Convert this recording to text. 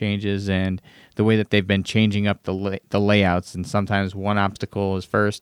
changes and the way that they've been changing up the la- the layouts and sometimes one obstacle is first